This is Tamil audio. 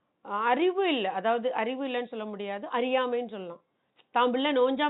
அறிவு இல்லை அதாவது அறிவு இல்லைன்னு சொல்ல முடியாது அறியாமைன்னு சொல்லலாம் தான் பிள்ளை நோஞ்சாம்